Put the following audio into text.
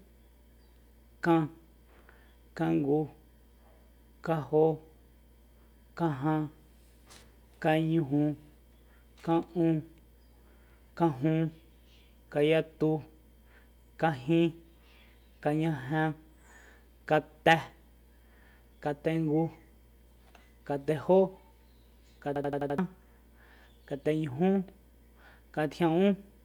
kan kangu kanjo kajan kañuju ka'un kajun kayatu kajin kañaja kate katengu katejó katejan kateñuj´katjia'ún